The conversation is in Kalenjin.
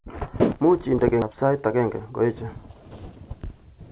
Muuch indene sait agenge ngoeche